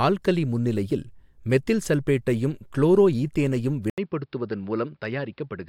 Alkali முன்னிலையில் methyl சல்பேட்டையும் குளோரோஈதேனையும் வினைப்படுத்துவதன் மூலம் தயாரிக்கப்படுகிறது.